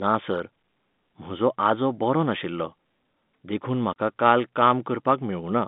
ना सर, म्हजो आजो बरो नाशिल्लो, देखून म्हाका काल काम करपाक मेळुना.